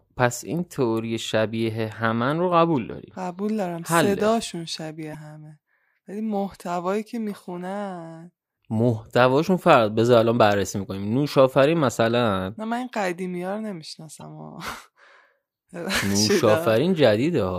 پس این تئوری شبیه همن رو قبول داری قبول دارم صداشون شبیه همه ولی محتوایی که میخونن محتواشون فرق بذار الان بررسی میکنیم نوشافری مثلا نه من این قدیمی ها رو نمیشناسم نوشافرین جدیده